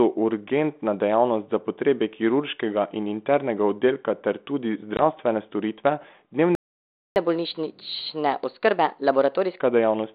urgentna dejavnost za potrebe kirurškega in internega oddelka ter tudi zdravstvene storitve dnevne bolnišnične oskrbe, laboratorijska dejavnost